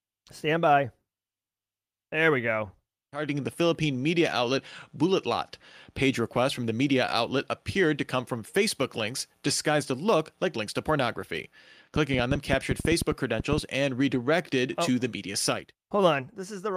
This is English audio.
Stand by. There we go. Targeting the Philippine media outlet Bulatlat, Page requests from the media outlet appeared to come from Facebook links disguised to look like links to pornography. Clicking on them captured Facebook credentials and redirected oh. to the media site. Hold on, this is the